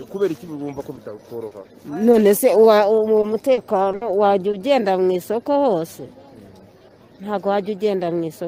kubera iki bumva ko bitakoroha none se uwo mutekano wajya ugenda mu isoko hose ntabwo wajya ugenda mu isoko